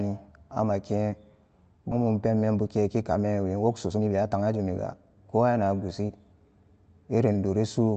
nmaken mum pen mem bu kalinan i wog susu miwe ga a ta'a jumi ga ko ana gushi irin duri suk